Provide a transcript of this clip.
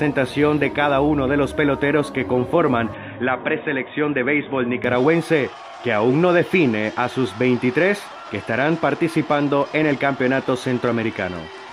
presentación de cada uno de los peloteros que conforman la preselección de béisbol nicaragüense, que aún no define a sus 23 que estarán participando en el Campeonato Centroamericano.